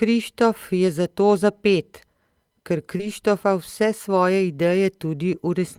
Krištof je zato za pet, ker Krištofa vse svoje ideje tudi